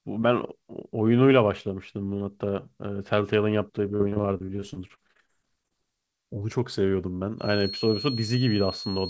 Bu ben oyunuyla başlamıştım bunun hatta e, Telltale'ın yaptığı bir oyunu vardı biliyorsundur. Onu çok seviyordum ben. Aynen episode episode dizi gibiydi aslında o da.